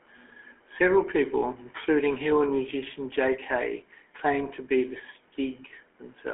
Several people, including Hill and musician Jay Kay, claimed to be the Stig